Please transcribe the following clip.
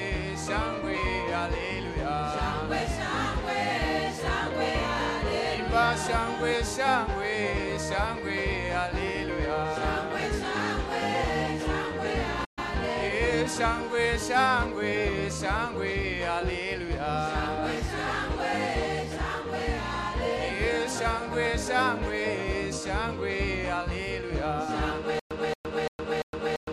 shangwe shangwe shangwe haleluya shangwe shangwe shangwe haleluya eh, shangwe shangwe shangwe haleluya shangwe shangwe shangwe haleluya eh, shangwe